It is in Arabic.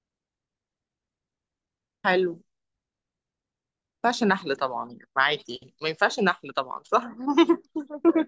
حلو ما ينفعش نحل طبعا معاكي ما ينفعش نحل طبعا صح